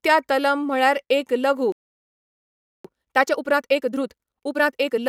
तलम म्हळ्यार एक लघु, ताचे उपरांत एक धृत, उपरांत एक